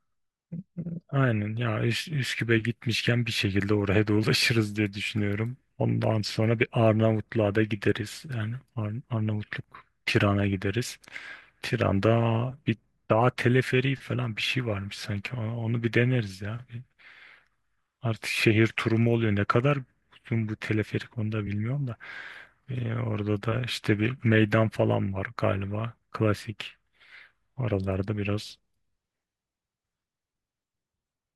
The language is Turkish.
aynen. Ya Üs Üsküp'e gitmişken bir şekilde oraya da ulaşırız diye düşünüyorum. Ondan sonra bir Arnavutluğa da gideriz. Yani Ar Arnavutluk Tiran'a gideriz. Tiran'da bir dağ teleferiği falan bir şey varmış sanki. Onu onu bir deneriz ya. Artık şehir turu mu oluyor? Ne kadar uzun bu teleferik onu da bilmiyorum da. Ee, orada da işte bir meydan falan var galiba. Klasik. Oralarda biraz